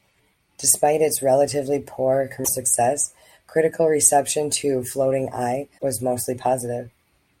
Despite its relatively poor commercial success, critical reception to "Floating Eye" was mostly positive.